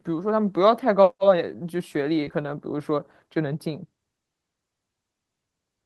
比如说他们不要太高的就学历，可能比如说就能进。